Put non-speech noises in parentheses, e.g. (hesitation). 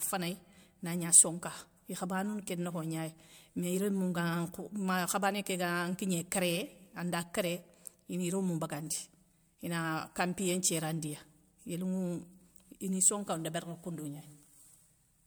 fanéy na gna sonka, i khabanoune kén nokho gna ya, i rémou ngan (hesitation) ma khabané ké gan kigné kéréyé, anda kéré, ini romou bagandi ina kampiyé nthiérandiya. yélounŋou, ini sonka ndébérini koundou gna ya.